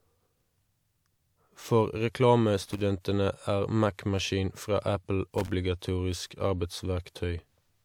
For reklamestudentene er Mac-maskin fra Apple obligatorisk arbeidsverktøy.